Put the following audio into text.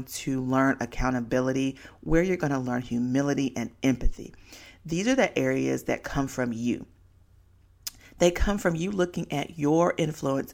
to learn accountability, where you're going to learn humility and empathy. These are the areas that come from you. They come from you looking at your influence,